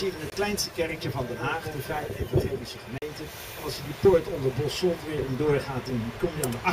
zie je het kleinste kerkje van Den Haag, de Vrije Evangelische Gemeente. Als je die poort onder Bossot weer doorgaat, dan kom je aan de